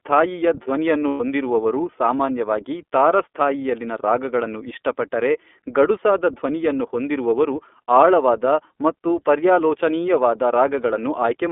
ಸ್ಥಾಯಿಯ ಧ್ವನಿಯನ್ನು ಹೊಂದಿರುವವರು ಸಾಮಾನ್ಯವಾಗಿ ತಾರ ಸ್ಥಾಯಿಯಲ್ಲಿನ ರಾಗಗಳನ್ನು ಇಷ್ಟಪಟ್ಟರೆ, ಗಡುಸಾದ ಧ್ವನಿಯನ್ನು ಹೊಂದಿರುವವರು ಆಳವಾದ ಮತ್ತು ಪರ್ಯಾಲೋಚನೀಯವಾದ ರಾಗಗಳನ್ನು ಆಯ್ಕೆ